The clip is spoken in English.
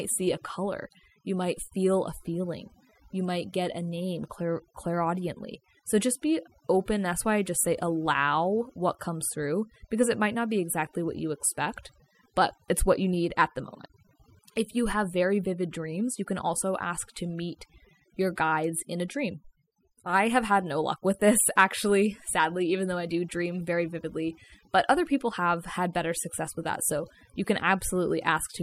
see a color, you might feel a feeling. You might get a name clair- clairaudiently. So just be open. That's why I just say allow what comes through because it might not be exactly what you expect, but it's what you need at the moment. If you have very vivid dreams, you can also ask to meet your guides in a dream. I have had no luck with this, actually, sadly, even though I do dream very vividly. But other people have had better success with that, so you can absolutely ask to